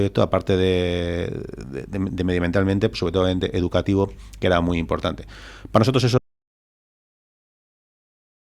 proyecto, aparte de, medioambientalmente, pues, sobre todo educativo, que era muy importante. Para nosotros eso